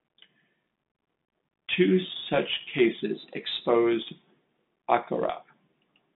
Two such cases exposed Acorah.